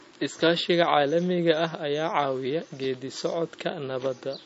Iskaashiga caalamiga ah ayaa ka caawiyay geeddi-socodka nabadda.